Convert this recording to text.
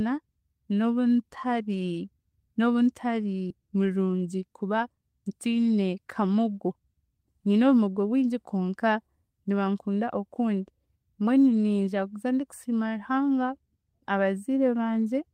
n'obuntari, n'obuntari murungi kuba ntiine kamogo, nyine obumogo bwingi konka nibankunda okundi, mbwenu ninjaguza ndikusiima Ruhanga, abaziire bangye